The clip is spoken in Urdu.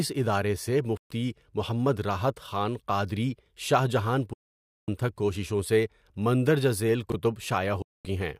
اس ادارے سے مفتی محمد راحت خان قادری شاہجہان انتهک کوششوں سے مندرجہ ذیل کتب شائع چکی ہیں۔